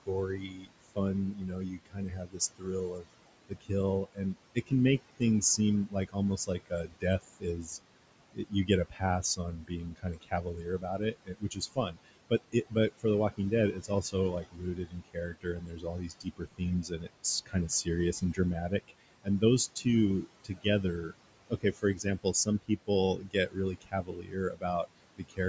gory fun. You know, you kind of have this thrill of the kill, and it can make things seem like almost like uh, death is you get a pass on being kind of cavalier about it, which is fun. But it, but for The Walking Dead, it's also like rooted in character, and there's all these deeper themes, and it's kind of serious and dramatic. And those two together okay for example some people get really cavalier about the